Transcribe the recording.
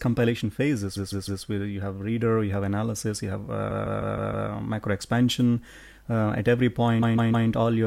compilation phases where you have reader you have analysis you have uh, macro expansion uh, at every point all you're